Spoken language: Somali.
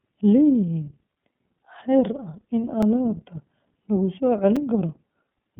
leeyihiin xeer ah in alaabta lagu soo celin karo